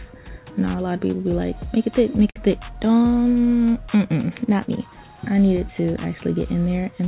Not a lot of people be like, make it thick, make it thick. Don't, mm -mm, not me. I needed to actually get in there. And